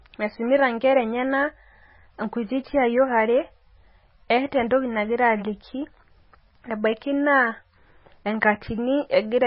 naisumita inkera enyena, inkutiti ayiok are, eeta entoki nagira aliki, nebaiki naa enkatini egira